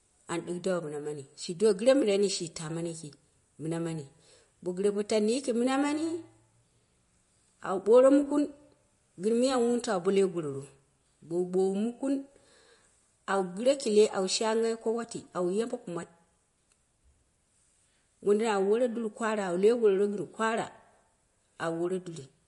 an ɗɨg gawa mɨna mani shido gɨre mɨn dwu shi tamani yiki mɨn mani, bo gɨre botamni yiki mɨna mani, bo gɨre bo tanni yiki mɨna mani, an bore mukɨn gɨn miya mɨ wen tawa bo leigoro ro, bou ɓewu mukɨn, ɓowu mukɨn, au gɨre kile au shanghai ko wati, an yabe kumat, modɨn an wore dur kwara, an wigororo gɨn kwara, an woro durui,